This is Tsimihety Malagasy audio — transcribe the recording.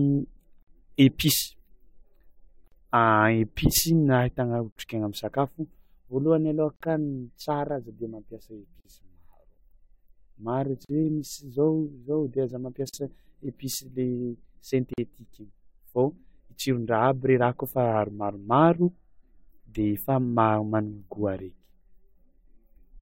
episy episy ahitagna otrikaina amy sakafo, voalohany aloha ka ny tsara aza de mampiasa episy maro ratsy hoe misy zao na zao de aza mampiasa episy le sentetiky fô i tsirondraha aby reo raha koa afa maromaro de efa mahamanana gout araiky.